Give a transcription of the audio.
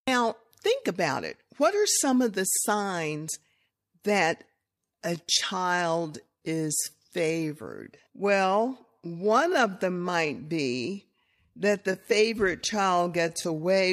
now think about it. What are some of the signs that a child is favored? Well, one of them might be that the favorite child gets away